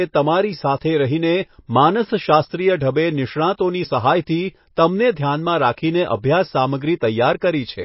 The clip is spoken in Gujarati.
તમારી સાથે રહીને માનસશાસ્ત્રીય ઢબે નિષ્ણાતોની સહાયથી તમને ઘ્યાનમાં રાખીને અભ્યાસ સામગ્રી તૈયાર કરી છે.